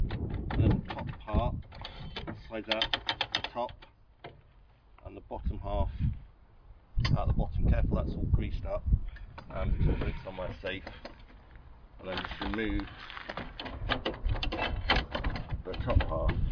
And then the top part slides out the top, and the bottom half at the bottom. Careful, that's all greased up. Um, put it somewhere safe, and then just remove